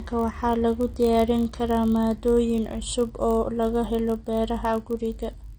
waxaa lagu diyaarin karaa maaddooyin cusub oo laga helo beeraha guriga.